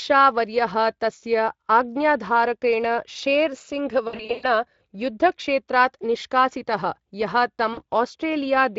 शा वर्यः तस्य आज्ञाधारकेण शेर् सिङ्घ् वर्येण युद्धक्षेत्रात् निष्कासितः, यः तं आस्ट्रेलिया